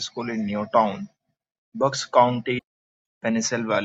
School in Newtown, Bucks County, Pennsylvania.